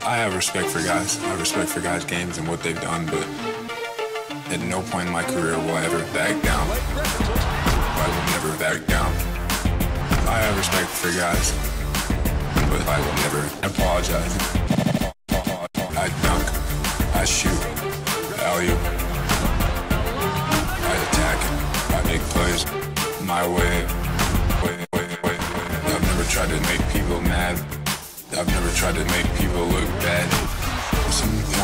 I have respect for guys. I have respect for guys' games and what they've done, but at no point in my career will I ever back down. I will never back down. I have respect for guys, but I will never apologize. I dunk. I shoot. Value. I attack. I make plays my way. I've never tried to make people look bad. Sometimes